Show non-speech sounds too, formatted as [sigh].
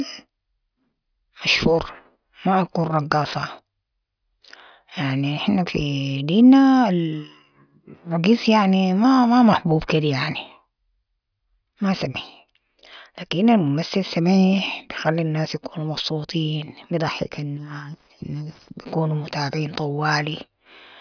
مشهور، ما اكون رقاصة، يعني احنا في [hesitation] دينا الرقيص يعني [hesitation] ما محبوب كدي يعني، ما سمح، لكن الممثل سميح بخلي الناس يكونوا مبسوطين بضحك الناس بكونو متابعين طوالي،